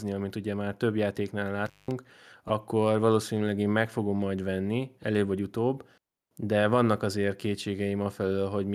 amit ugye már több játéknál láttunk, akkor valószínűleg én meg fogom majd venni, előbb vagy utóbb, de vannak azért kétségeim afelől, hogy